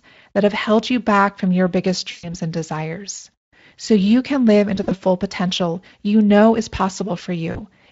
that have held you back from your biggest dreams and desires. So you can live into the full potential you know is possible for you